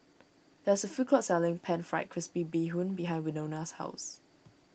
there is a food court selling Pan Fried Crispy Bee Hoon behind Wynona's house